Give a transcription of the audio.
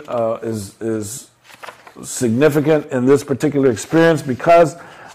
uh, is, is significant in this particular experience because